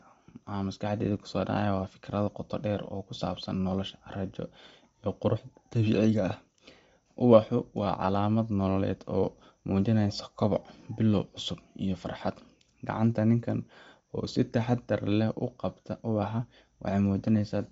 waxa maskaxdayda ku soo dhacaya fikrado qoto dheer oo ku saabsan nolosha, rajo, iyo quruxda dabiiciga ah. Ubaxu waa calaamad nololeed oo muujinaysa koboc, bilow cusub, iyo farxad. Gacanta ninka oo si taxaddar leh u qabata ubaxa waxay muujinaysaa